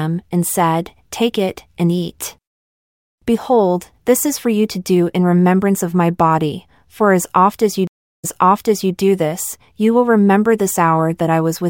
them, and said, Take it, and eat. Behold, this is for you to do in remembrance of my body, for as oft as you do this, you will remember this hour that I was with